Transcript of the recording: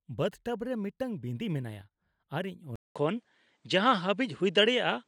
ᱵᱟᱛᱷᱴᱚᱵ ᱨᱮ ᱢᱤᱫᱴᱟᱝ ᱵᱤᱸᱫᱤ ᱢᱮᱱᱟᱭᱟ ᱟᱨ ᱤᱧ ᱚᱱᱟ ᱠᱷᱚᱱ ᱡᱟᱦᱟᱸ ᱦᱟᱹᱵᱤᱡ ᱦᱩᱭᱫᱟᱲᱮᱭᱟᱜ